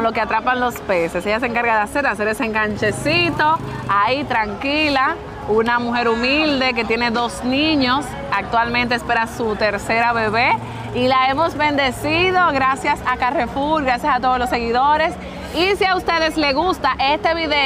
lo que atrapan los peces. Ella se encarga de hacer, hacer ese enganchecito, ahí tranquila, una mujer humilde que tiene dos niños, actualmente espera su tercera bebé y la hemos bendecido gracias a Carrefour, gracias a todos los seguidores. Y si a ustedes les gusta este video,